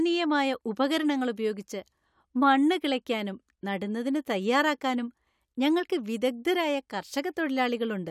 വിശ്വസനീയമായ ഉപകരണങ്ങൾ ഉപയോഗിച്ച് മണ്ണ് കിളയ്ക്കാനും നടുന്നതിന് തയ്യാറാക്കാനും ഞങ്ങൾക്ക് വിദഗ്ധരായ കർഷക തൊഴിലാളികൾ ഉണ്ട്.